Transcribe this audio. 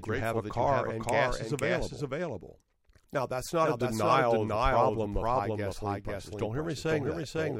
grateful that you have a car and gas is available. Now, that's not a denial of the problem of high gasoline prices. Don't hear me saying